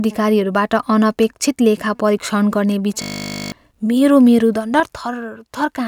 अधिकारीहरूबाट अनपेक्षित लेखापरीक्षण गर्ने विचारले मेरो मेरुदण्ड थरथर